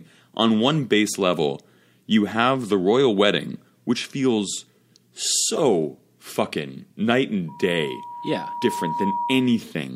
on one base level, you have the royal wedding, which feels so fucking night and day yeah. different than anything